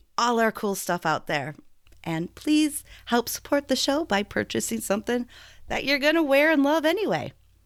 all our cool stuff out there. And please help support the show by purchasing something that you're going to wear and love anyway.